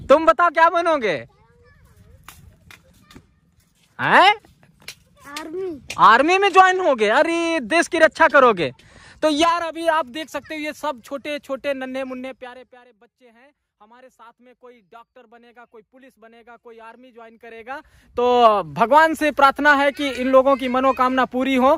तुम बताओ क्या बनोगे आर्मी आर्मी में ज्वाइन हो गए अरे देश की रक्षा करोगे तो यार अभी आप देख सकते हो ये सब छोटे छोटे नन्हे मुन्ने प्यारे प्यारे बच्चे हैं हमारे साथ में कोई डॉक्टर बनेगा कोई पुलिस बनेगा कोई आर्मी ज्वाइन करेगा तो भगवान से प्रार्थना है कि इन लोगों की मनोकामना पूरी हो